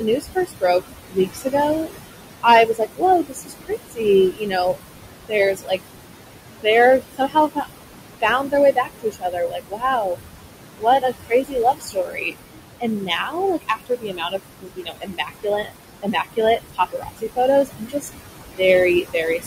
news first broke weeks ago, I was like, whoa, this is crazy. You know, there's like, they're somehow found their way back to each other. Like, wow, what a crazy love story. And now, like, after the amount of, like, you know, immaculate, immaculate paparazzi photos, I'm just very, very